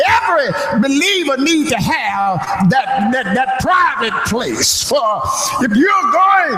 Every believer needs to have that, that, that private place. For if you're going